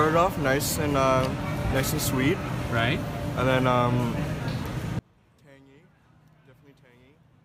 started off nice and uh, nice and sweet, Right. And then um,